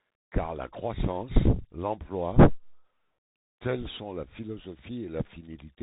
Car la croissance, l’emploi, tels sont la philosophie et la finalité